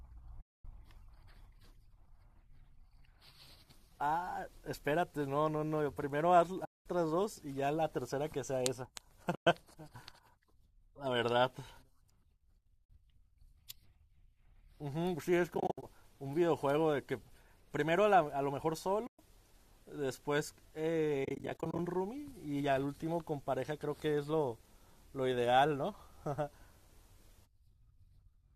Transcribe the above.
Ah, espérate, no, no, no. Primero haz, otras dos y ya la tercera que sea esa. La verdad. Ujú, sí, es como un videojuego de que primero a, la- a lo mejor solo, después eh, ya con un roomie y ya al último con pareja creo que es lo, lo ideal, ¿no?